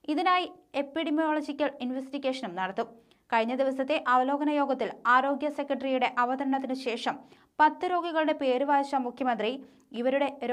ഇതിനായി എപ്പിഡിമിയോളജിക്കൽ ഇൻവെസ്റ്റിഗേഷനും നടത്തും കഴിഞ്ഞ ദിവസത്തെ അവലോകന യോഗത്തിൽ ആരോഗ്യ സെക്രട്ടറിയുടെ അവതരണത്തിനു ശേഷം പത്ത് രോഗികളുടെ പേര് വായിച്ച മുഖ്യമന്ത്രി ഇവരുടെ